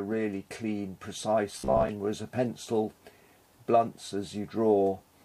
really clean precise line whereas a pencil blunts as you draw